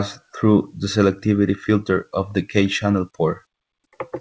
pass through the selectivity filter of the K channel pore.